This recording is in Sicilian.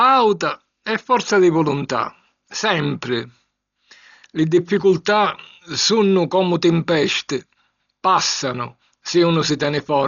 àuta e forza di vuluntà, sempri. Li difficultà sunnu comu timpesti: pàssanu, si unu si teni